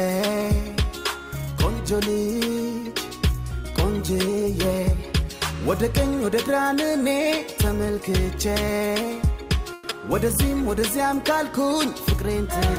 ቆንጆ ልጅ ቆንጅዬ ወደ ቀኝ ወደ ግራን እኔ ተመልክቼ ወደዚህም ወደዚያም ካልኩኝ ፍቅሬን ትቼ